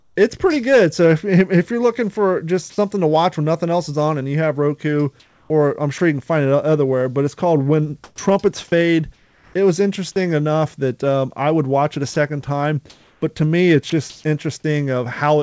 it's pretty good. So if, if you're looking for just something to watch when nothing else is on and you have Roku, or I'm sure you can find it elsewhere, but it's called When Trumpets Fade. It was interesting enough that um, I would watch it a second time, but to me, it's just interesting of how